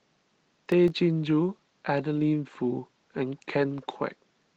Tay Chin Joo Adeline Foo and Ken Kwek